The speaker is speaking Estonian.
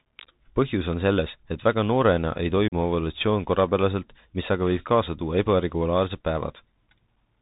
Põhjus on selles, et väga noorena ei toimu ovulatsioon korrapäraselt, mis aga võib kaasa tuua ebaregulaarsed päevad.